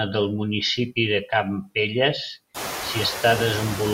del municipi de Campelles s'hi està desenvolupant